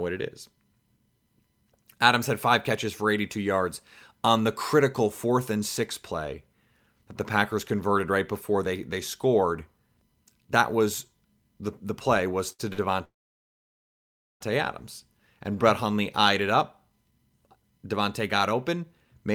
what it is. Adams had five catches for 82 yards on the critical fourth and six play that the Packers converted right before they they scored. That was the the play was to Davante Adams, and Brett Hundley eyed it up. Davante got open,